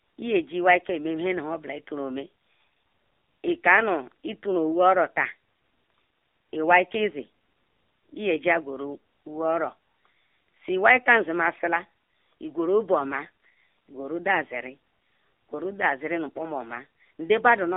ikanu ituruu oworotan iwai ke zi iyor oworo si iwai kam zi masila idaziri idaziri nu oyoma ndabadon nu